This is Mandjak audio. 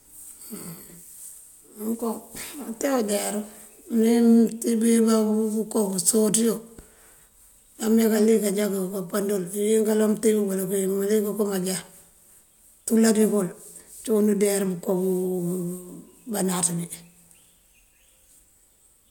Mënko kate udeyar, uleer wí mëntíb wí bá bëko bësotiyo ame kalik kajá këpëndul. Iwín kaloŋ mëntíb bul këwín mëlik këma já tula dí bul. Cúun udeyar bëko banaţ bí.